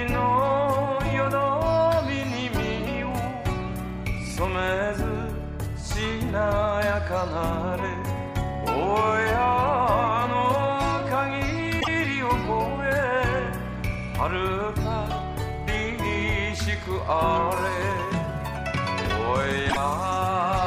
のよどみに身を染めずしなやかなれ親の限りを超え歩くあれ親